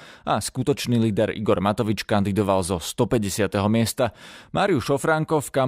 a skutočný líder Igor Matovič kandidoval zo 150. miesta. Máriu Šofranko v